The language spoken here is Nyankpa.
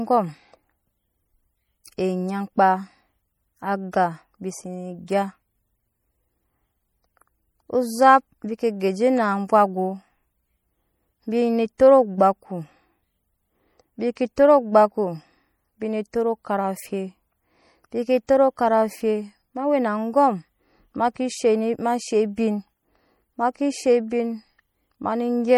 angom enyankpuu aga bi zene gyaa ozap bike geji na amuwago bine tot ogbaku bik geji na amuwago bine tot ogbaku bike tot ogbaku bi tot okaranfu bike tot okaranfui ma we na angom make shene ma she ebin ma ke she ebin ma ne gyɛp